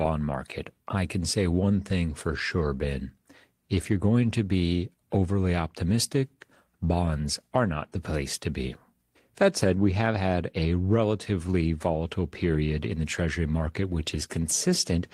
bond market, I can say one thing for sure, Ben. If you're going to be overly optimistic, bonds are not the place to be. That said, we have had a relatively volatile period in the Treasury market, which is consistent